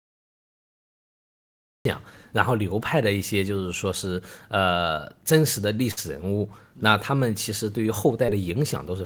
想，然后流派的一些，就是说是呃真实的历史人物。那他们其实对于后代的影响都是